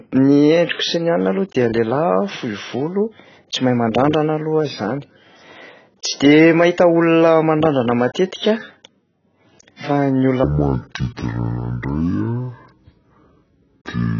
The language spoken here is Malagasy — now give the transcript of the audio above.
ny endriko sy ny anina aloha dia lehilahy aho fohy volo, tsy mahay mandrandrana aloha aho izany. Tsy de mahita olona mandrandrana matetika aho fa ny olona manodidina anahy indray a, de